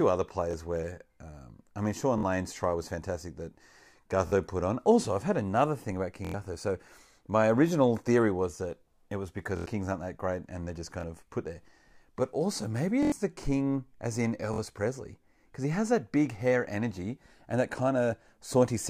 other plays where, um, I mean, Shaun Lane's try was fantastic that Gutho put on. Also, I've had another thing about King Gutho. So my original theory was that it was because kings aren't that great and they're just kind of put there. But also, maybe it's the king, as in Elvis Presley, because he has that big hair energy and that kind of saunty,